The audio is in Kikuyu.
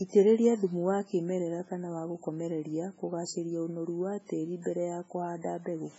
Itĩrĩria thumu wa kĩmerera kana wa gũkomereria kugacĩria ũnoru wa tĩri mbere ya kũhanda mbegũ